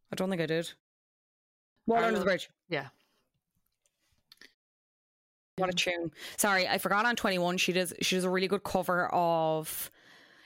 I don't think I did. Water under the bridge. Yeah. what a um, tune! Sorry, I forgot. On Twenty One, she does she does a really good cover of